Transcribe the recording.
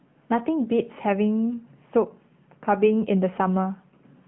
nothing beats having Sop Kambing in the summer